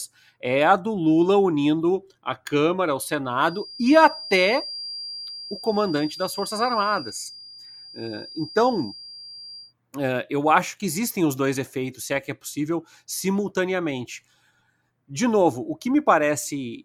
é a do Lula unindo a Câmara, o Senado e até o comandante das Forças Armadas. Eh, então, eh, eu acho que existem os dois efeitos, se é que é possível, simultaneamente. De novo, o que me parece